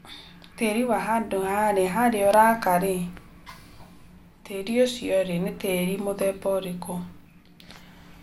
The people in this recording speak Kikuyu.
Tĩri wa handũ harĩa, harĩa ũraka-rĩ, tĩri ũcio-rĩ nĩ tĩri mũthemba ũrĩkũ.